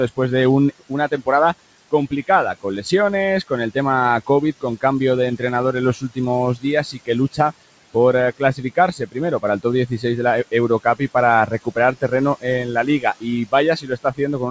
después de un, una temporada complicada, con lesiones, con el tema COVID, con cambio de entrenador en los últimos días y que lucha por eh, clasificarse primero para el top 16 de la e-, Eurocup y para recuperar terreno en la liga. Y vaya si lo está haciendo con una